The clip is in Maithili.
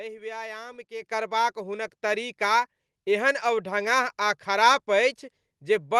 एहि व्यायामकेँ करबाक हुनक तरीका एहेन अवढङ्गाह आ खराब अछि जे बड़